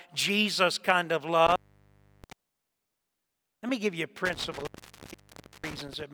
Jesus kind of love? Let me give you a principle, it